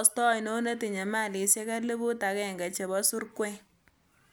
ainon netinye mailisiek elibuut agenge chebo surkwen